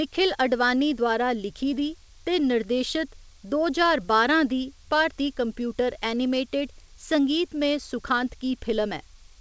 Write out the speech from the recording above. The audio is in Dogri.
निखिल आडवाणी द्वारा लिखी दी ते निर्देशित दो ज्हार बारां दी भारती कंप्यूटर एनिमेटेड संगीतमय सुखांतकी फिल्म ऐ।